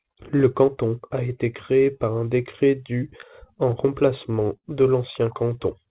Le canton a été créé par un décret du en remplacement de l'ancien canton.